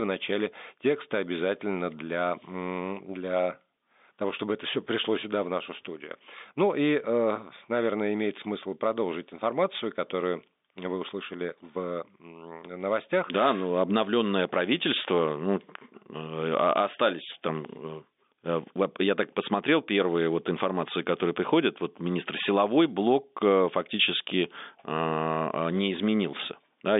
в начале текста обязательно для, для того, чтобы это все пришло сюда, в нашу студию. Ну и, э, наверное, имеет смысл продолжить информацию, которую вы услышали в новостях. Да, ну, обновленное правительство, ну, э, а, остались там э, Э, я так посмотрел первые вот информации, которые приходят, вот министр силовой блок э, фактически э, не изменился. Да,